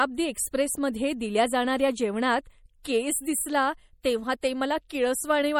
एक्स्प्रेसमध्ये दिल्या जाणार्या जेवणात केस दिसला तेव्हा ते मला किळसवाणे